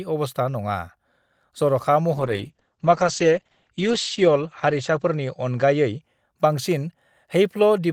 अबस्था नङा, जर'खा महरै माखासे युससियल हारिसाफोरनि अनगायै, बांसिनै हैप्ल'डिप्ल'इड